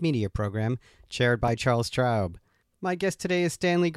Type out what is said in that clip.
Media program, chaired by Charles Traub. My guest today is Stanley